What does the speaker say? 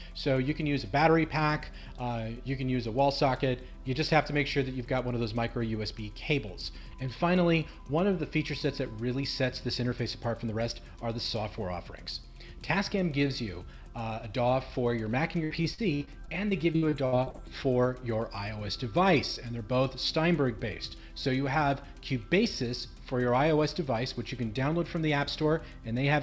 So you can use a battery pack, uh, you can use a wall socket, you just have to make sure that you've got one of those micro USB cables. And finally, one of the feature sets that really sets this interface apart from the rest are the software offerings. Tascam gives you uh, a DAW for your Mac and your PC and they give you a DAW for your iOS device, and they're both Steinberg based. So you have Cubasis for your iOS device, which you can download from the App Store, and they have